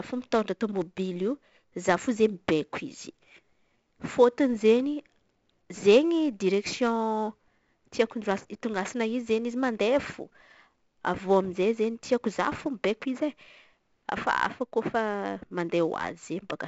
fô mitondra tômôbily io za fô izen̈y mibeko izy. Fôtony izen̈y, izen̈y direksiô tiako ito- itondrasan̈a izy izen̈y mande fô. Avy eo amy izey izen̈y za fô mibeko izy e hafahafa koa kôfa mande ho azy zey bôka.